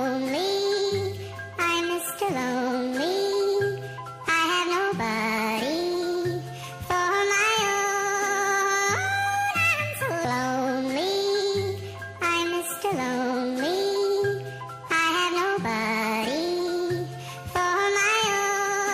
Lonely, I'm Mr. Lonely. I have nobody for my own. I'm so lonely, I'm Mr. Lonely. I have nobody for my